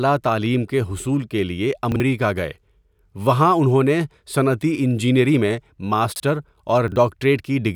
اعلٰی تعلیم کے حصول کے لیے امریکا گئے وہاں انہوں نے صنعتی انجینئری میں ماسٹر اور ڈاکٹریٹ کی